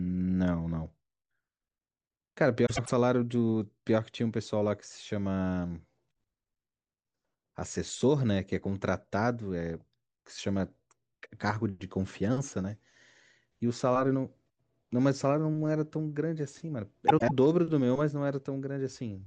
Não, não. Cara, pior que o salário do... Pior que tinha um pessoal lá que se chama assessor, né? Que é contratado, é... que se chama cargo de confiança, né? E o salário não... Não, mas o salário não era tão grande assim, mano. Era o dobro do meu, mas não era tão grande assim.